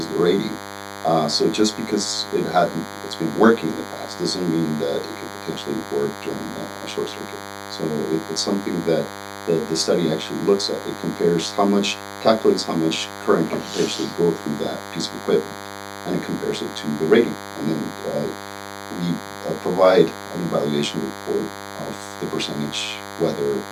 the rating. Uh, so just because it hadn't, it's been working in the past doesn't mean that it could potentially work during uh, a short circuit. So it, it's something that the, the study actually looks at. It compares how much, calculates how much current can potentially go through that piece of equipment, and it compares it to the rating. And then uh, we uh, provide an evaluation report of the percentage, whether